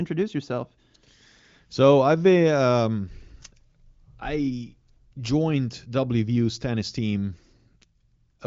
introduce yourself. So I've um, I joined WVU's tennis team